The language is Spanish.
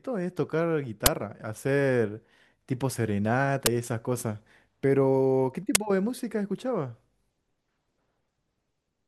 es tocar guitarra, hacer tipo serenata y esas cosas. Pero, ¿qué tipo de música escuchaba?